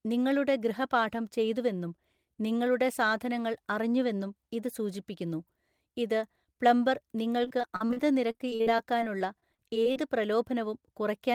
നിങ്ങളുടെ ഗൃഹപാഠം ചെയ്തുവെന്നും നിങ്ങളുടെ സാധനങ്ങൾ അറിഞ്ഞുവെന്നും ഇത് സൂചിപ്പിക്കുന്നു, ഇത് പ്ലംബർ നിങ്ങൾക്ക് അമിത നിരക്ക് ഈടാക്കാനുള്ള ഏത് പ്രലോഭനവും കുറയ്ക്കാൻ